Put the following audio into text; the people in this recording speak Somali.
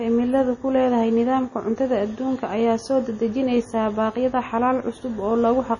cimiladu ku leedahay nidaamka cuntada adduunka ayaa soo dedejinaysa baaqyada xalal cusub oo lagu